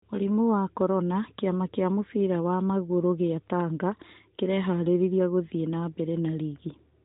Mũrimũ wa korona: Kĩama kĩa mũbira wa magũru gĩa Tanga kĩreharĩria gũthiĩ nambere na rigi.